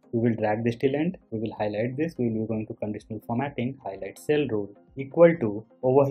We will drag this till end. We will highlight this. We will be going to conditional formatting highlight cell rule equal to over